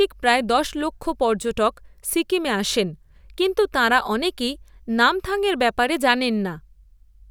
প্রায় দশ লক্ষ পর্যটক সিকিমে আসেন, কিন্তু তাঁরা অনেকেই নামথাংয়ের ব্যাপারে জানেন না